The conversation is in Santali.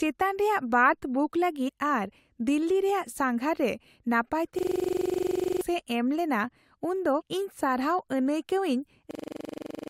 ᱪᱮᱛᱟᱱ ᱨᱮᱭᱟᱜ ᱵᱟᱨᱛᱷ ᱵᱩᱠ ᱞᱟᱹᱜᱤᱫ ᱟᱨ ᱫᱤᱞᱞᱤ ᱨᱮᱭᱟᱜ ᱥᱟᱸᱜᱷᱟᱨ ᱨᱮ ᱱᱟᱯᱟᱭᱛᱮ ᱮᱢ ᱞᱮᱱᱟ ᱩᱱᱫᱚ ᱤᱧ ᱥᱟᱨᱦᱟᱣ ᱟᱹᱱᱟᱹᱭᱠᱟᱹᱣ ᱤᱧ